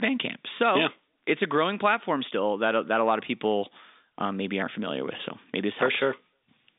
Bandcamp. So yeah. it's a growing platform still that uh, that a lot of people um, maybe aren't familiar with. So maybe it's for helps. sure.